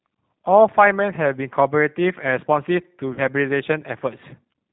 all five men have been cooperative and responsive to rehabilitation efforts